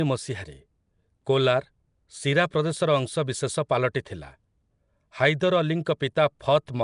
ମସିହାରେ, କୋଲାର୍, ସିରା ପ୍ରଦେଶର ଅଂଶବିଶେଷ ପାଲଟିଥିଲା । ହାଇଦର୍ ଅଲୀଙ୍କ ପିତା ଫଥ୍